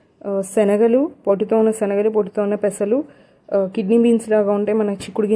శనగలు పొట్టుతో ఉన్న శనగలు పొట్టుతో ఉన్న పెసలు కిడ్నీ బీన్స్ లాగా ఉంటాయి మన చిక్కుడు